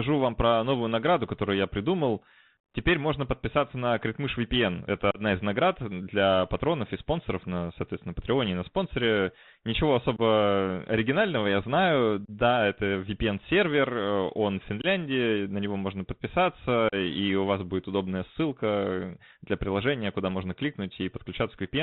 вам про новую награду, которую я придумал. Теперь можно подписаться на Критмыш VPN. Это одна из наград для патронов и спонсоров на, соответственно, Патреоне и на спонсоре. Ничего особо оригинального я знаю. Да, это VPN-сервер, э, он в Финляндии, на него можно подписаться, и у вас будет удобная ссылка для приложения, куда можно кликнуть и подключаться к VPN.